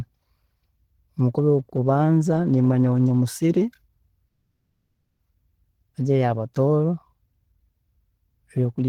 omukubi ogwokubanza nimanyaho enyamusiri egi eyabatooro eyokuriisa